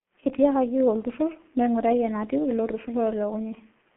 Etiakaki oltururr meingurai enatiu ilo tururr otelekunye.